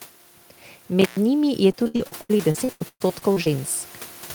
njimi je tudi okoli deset odstotkov žensk.